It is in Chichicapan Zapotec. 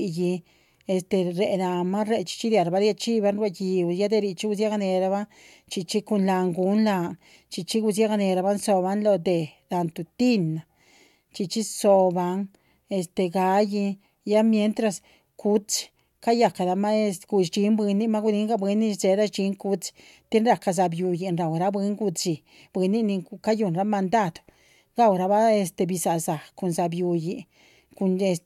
dxi´yi, este réhe láhanmah réhe chxí chxí ria ra bah. riachxíbirabahan ruá gi´uh ya de richxí gudziá ganeherabahn chxí chxí cun láhan gun láhan chxí chxí gudziaga néherabahn lóho déh tantu tina chxí chxí dzóhobahn. este ga´yin ya mientras cuchi cayacalah mah este pues shdxin bwinin lac mah gurihn gah bwín nin shdxéhela shdxín cuchi tin rahca dzáa bihuiyin raurah bwín. gudxí buihinin nin cayuhunra mandadu gaurabah este bidzáh dzáh dzáa bihuiyin, cun